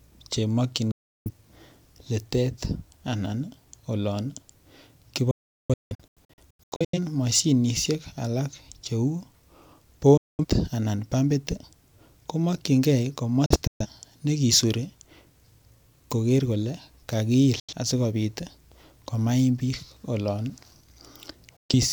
che mokyingee litet anan yon kiboishen. Ko en moshinishek alak cheuu bomit anan bambit ko mokyingee komosto ne kisurii koger kole kakiil asikopit komaim biik olon kibishen